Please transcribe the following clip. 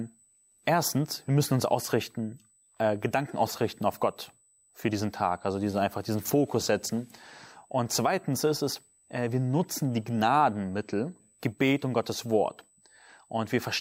erstens, wir müssen uns ausrichten, äh, Gedanken ausrichten auf Gott für diesen Tag, also diese, einfach diesen Fokus setzen. Und zweitens ist es, äh, wir nutzen die Gnadenmittel, Gebet und Gottes Wort. Und wir